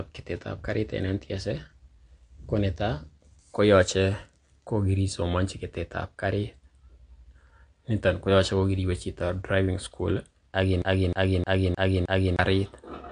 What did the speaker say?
ab ketet ab karit en NTSA, ko netai ko yoche ko kirisomonchi ketet ab karit niton koyoche ko kiriwe chito driving school ak kinetin karit.